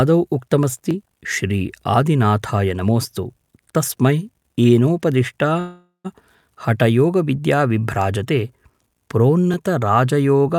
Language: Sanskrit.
आदौ उक्तमस्ति श्री आदिनाथाय नमोस्तु तस्मै येनोपदिष्टा हठयोगविद्या विभ्राजते